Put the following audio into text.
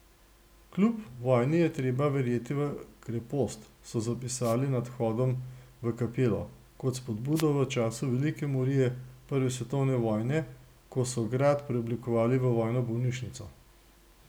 Kljub vojni je treba verjeti v krepost, so zapisali nad vhodom v kapelo, kot spodbudo v času velike morije prve svetovne vojne, ko so grad preoblikovali v vojno bolnišnico.